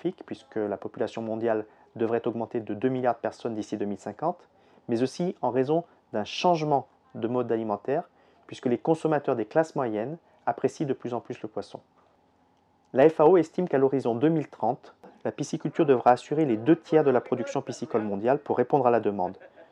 puisque la population mondiale devrait augmenter de 2 milliards de personnes d'ici 2050, mais aussi en raison d'un changement de mode alimentaire, puisque les consommateurs des classes moyennes apprécient de plus en plus le poisson. La FAO estime qu'à l'horizon 2030, la pisciculture devra assurer les deux tiers de la production piscicole mondiale pour répondre à la demande,